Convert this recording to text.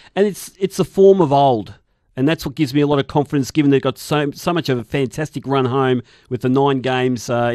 and it's it's a form of old, and that's what gives me a lot of confidence, given they've got so so much of a fantastic run home with the nine games uh,